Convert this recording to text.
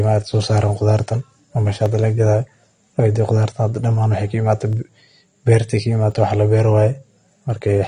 muhiim